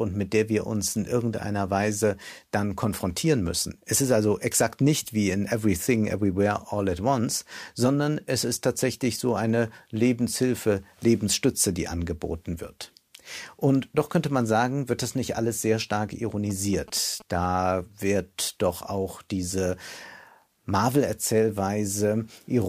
und mit der wir uns in irgendeiner Weise dann konfrontieren müssen. Es ist also exakt nicht wie in Everything, Everywhere, All at Once, sondern es ist tatsächlich so eine Lebenshilfe, Lebensstütze, die angeboten wird. Und doch könnte man sagen, wird das nicht alles sehr stark ironisiert. Da wird doch auch diese Marvel-Erzählweise